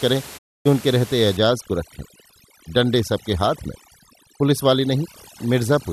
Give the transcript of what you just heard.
करें उनके रहते एजाज को रखें डंडे सबके हाथ में पुलिस वाले नहीं मिर्जापुरी